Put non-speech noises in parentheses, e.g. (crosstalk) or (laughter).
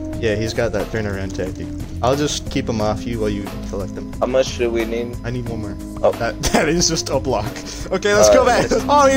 Yeah, he's got that turnaround tactic. I'll just keep them off you while you collect them. How much do we need? I need one more. Oh. That, (laughs) that is just a block. Okay, let's uh, go back. Oh, he's